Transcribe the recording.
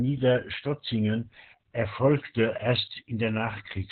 Niederstotzingen erfolgte erst in der Nachkriegszeit.